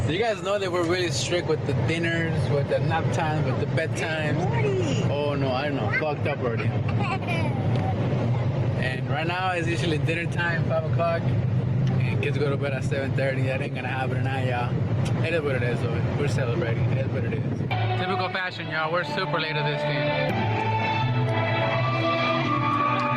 Do you guys know they were really strict with the dinners, with the nap times, with the bedtimes? Oh no, I don't know. Fucked up already. and right now it's usually dinner time, five o'clock. And kids go to bed at 7.30. That ain't gonna happen tonight, y'all. It is what it is, though. We're celebrating. It is what it is. Typical fashion, y'all. We're super late at this thing.